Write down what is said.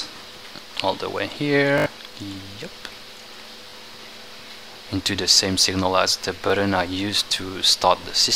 all the way here yep into the same signal as the button I used to start the